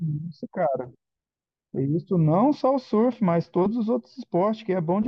isso, cara. É isso não só o surf, mas todos os outros esportes, que é bom